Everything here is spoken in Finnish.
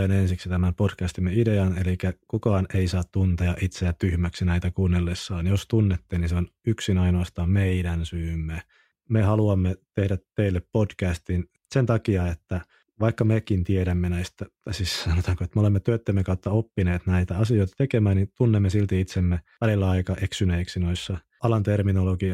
ensiksi tämän podcastimme idean, eli kukaan ei saa tuntea itseä tyhmäksi näitä kuunnellessaan. Jos tunnette, niin se on yksin ainoastaan meidän syymme. Me haluamme tehdä teille podcastin sen takia, että vaikka mekin tiedämme näistä, tai siis sanotaanko, että me olemme työttömme kautta oppineet näitä asioita tekemään, niin tunnemme silti itsemme välillä aika eksyneiksi noissa alan terminologiassa